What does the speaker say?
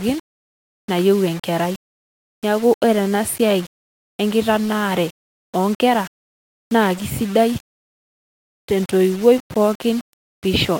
naiyeu enkerai. Neaku ore ena siai enkitanaare e nkeraa naa kisidai to ntoiwoi pookin pee ishoo